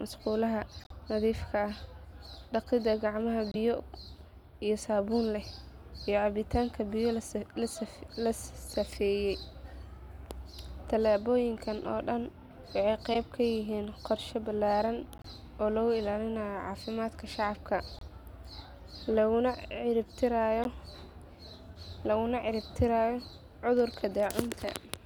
musqulaha nadiifka ah, dhaqidda gacmaha biyo iyo saabuun leh, iyo cabitaanka biyo la safeeyey. Tallaabooyinkan oo dhan waxay qayb ka yihiin qorshe ballaaran oo lagu ilaalinayo caafimaadka shacabka laguna cirib tirayo cudurka daacuunta.